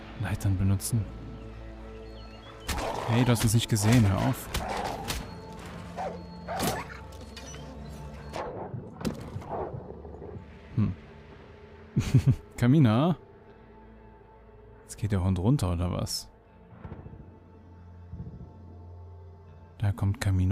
Leitern benutzen. Hey, du hast uns nicht gesehen, hör auf. Hm. Kamina? Jetzt geht der Hund runter, oder was? Da kommt Kamina